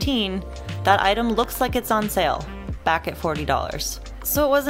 that item looks like it's on sale, back at $40. So it wasn't